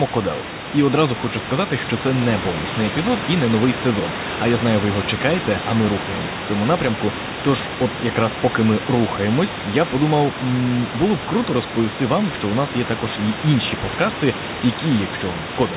Codeus. І одразу хочу сказати, що це не бонусний епізод і не новий сезон. А я знаю, ви його чекаєте, а ми рухаємось в цьому напрямку. Тож, от якраз поки ми рухаємось, я подумав, м- було б круто розповісти вам, що у нас є також і інші подкасти, які, якщо вам